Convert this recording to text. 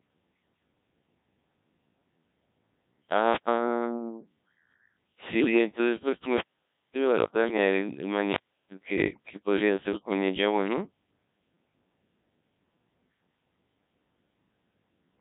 Ah, sí, entonces pues tú ayudar a planear el, el mañana qué, qué podría hacer con ella, bueno.